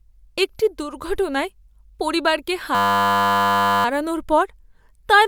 একটি দুর্ঘটনায় পরিবারকে হারানোর পর তাঁর